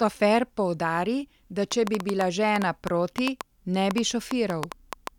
prostofer poudari, da če bi bila žena proti, ne bi šofiral.